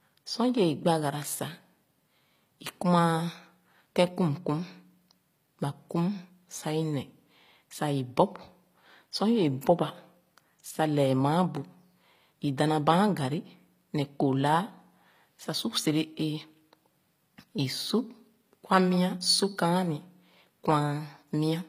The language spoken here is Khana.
Sor i’ēe gbagara sah i kumāā kēn kümküm. Ba küm sah i neh sah i bɔb. Sor l’ēē bɔba sah lɛɛ māā bu, i dana bāān garri ne kō laah sah su sere éé. I su, kwa mia, su kāāni, kwaan onia